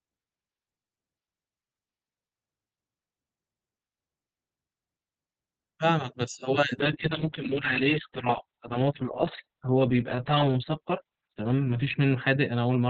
فاهمك بس هو ده كده ممكن نقول عليه اختراع طالما هو في الاصل هو بيبقى طعمه مسكر تمام مفيش منه حادق انا اول مره